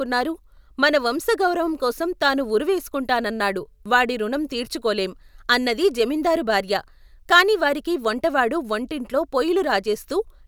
మన వంశ గౌరవంకోసం తాను ఉరి వేసుకుంటానన్నాడు వాడి రుణం తీర్చుకోలేం! అన్నది జమిందారు భార్య, కాని వారికి వంటవాడు వంటింట్లో పొయిలు రాజేస్తూ